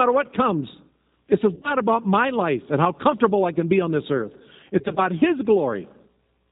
matter what comes. This is not about my life and how comfortable I can be on this earth. It's about His glory